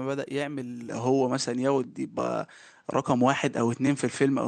بدأ يعمل هو مثلا ياخد يبقى رقم واحد او اتنين في الفيلم او